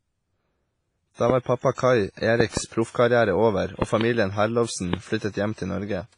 Da var pappa Kai Eriks proffkarriere over, og familien Herlovsen flyttet hjem til Norge.